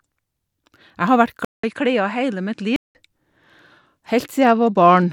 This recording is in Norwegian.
Jeg har vært glad i klær heile mitt liv, heilt sia jeg var barn.